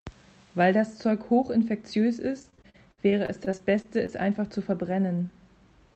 Weil das Zeug hoch infektiös ist, wäre es das Beste, es einfach zu verbrennen.